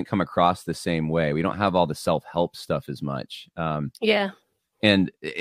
come across the same way. We don't have all the self help stuff as much. Um, yeah. And eh,